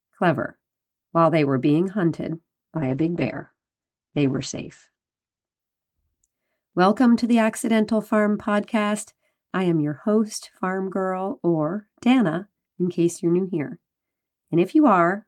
Clever. While they were being hunted by a big bear, they were safe. Welcome to the Accidental Farm Podcast. I am your host, Farm Girl, or Dana, in case you're new here. And if you are,